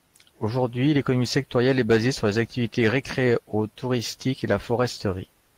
Aujourd'hui, l'économie sectorielle est basée sur les activités récréo-touristiques et la foresterie.